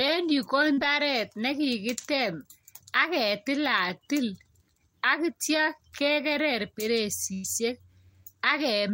en yu ko mbaret nekikitem aketilatil akitcha kegerer peresisiek akemin